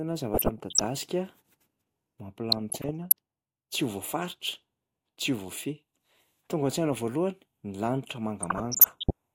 zavatra midadasika, mampilamin-tsaina, tsy ho voafaritra, tsy ho voafehy. Tonga ao an-tsaina voalohany ny lanitra mangamanga,